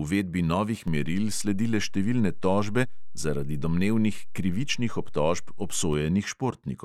uvedbi novih meril sledile številne tožbe zaradi domnevnih krivičnih obtožb obsojenih športnikov.